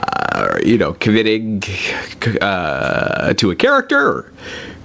you know committing uh, to a character, or